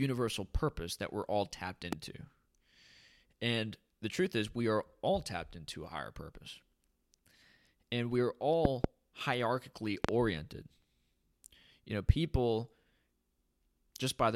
universal purpose that we're all tapped into. And the truth is, we are all tapped into a higher purpose. And we are all hierarchically oriented. You know, people, just by